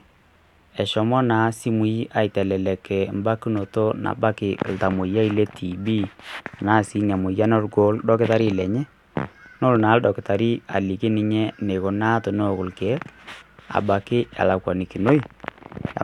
eshomo naa simui aaitelelek imbakinoto nabaki iltamoiyai le TB anaa si ina moyian orgoo ildakitari lenye nelo naa oldakitari aliki ninye neikunaa teneok irkiek abaki elakwanikinoi